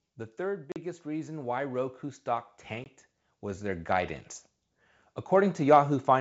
The third biggest reason why Roku stock tanked was their guidance. According to Yahoo